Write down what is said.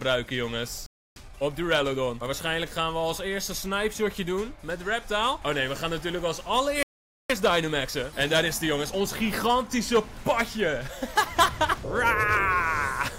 gebruiken jongens op Duraludon. Maar waarschijnlijk gaan we als eerste snipeshotje doen met Reptile. Oh nee, we gaan natuurlijk als allereerst Dynamaxen. En daar is die jongens, ons gigantische padje.